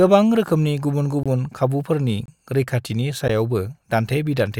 गोबां रोखोमनि गुबुन-गुबुन खाबुफोरनि रैखाथिनि सायावबो दान्थे-बिदान्थे